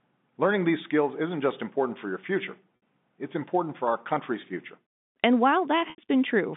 Learning these skills isn't just important for your future, it's important for our country's future. And while that has been true